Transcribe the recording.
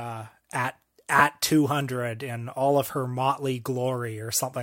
at at 200 in all of her motley glory or something